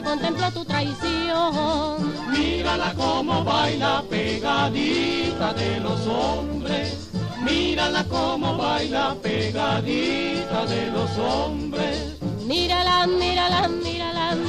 contempló tu traición. Mírala como baila pegadita de los hombres. Mírala como baila pegadita de los hombres. Mírala, mírala